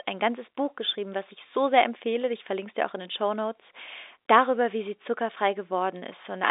ein ganzes Buch geschrieben, was ich so sehr empfehle. Ich verlinke es dir auch in den Show Notes. Darüber, wie sie zuckerfrei geworden ist. Und